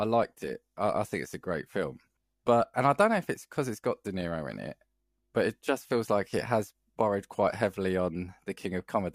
liked it. I, I, think it's a great film, but and I don't know if it's because it's got De Niro in it, but it just feels like it has borrowed quite heavily on the King of Comedy.